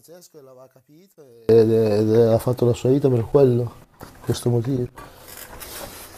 Francesco l'aveva capito ed, è- ed è- ha fatto la sua vita per quello, per questo motivo.